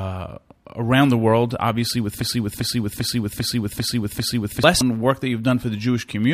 uh, around the world, obviously with famous lesser known work that you've done for the Jewish